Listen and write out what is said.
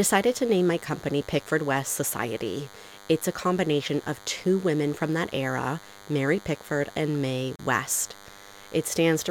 decided to name my company Pickford West Society. It's a combination of two women from that era, Mary Pickford and Mae West. It stands to